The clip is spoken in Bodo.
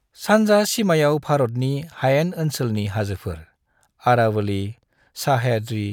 सानजा सीमायाव भारतनि हायेन ओनसोलनि हाजोफोर, अरावली, सह्याद्रि,